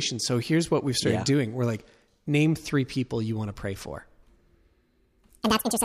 so here's what we've started yeah. doing we're like name three people you want to pray for and that's intercessory